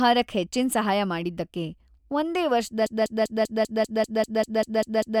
ವ್ಯವಹಾರಕ್ ಹೆಚ್ಚಿನ್ ಸಹಾಯ ಮಾಡಿದ್ದಕ್ಕೆ ಒಂದೇ ವರ್ಷದಲ್ ತಂಡದವ್ರಿಗೆ